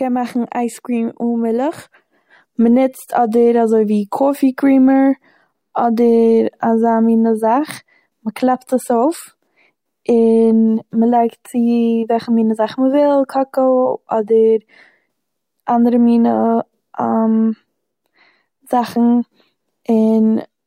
מאכן אייז קריעם אן מילך, מ'נוצט אדער אזוי ווי קאפי קרימער אדער אזא מינע זאך, מ'קלאפט עס אויף און מ'לייגט צו וועלכע מינע זאך מ'וויל, קאקאו אדער אנדערע מינע זאכן, און